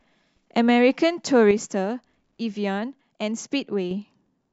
American Tourister Evian and Speedway